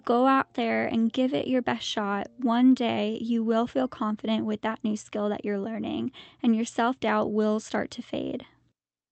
go out there and give it your best shot, one day you will feel confident with that new skill that you're learning and your self doubt will start to fade.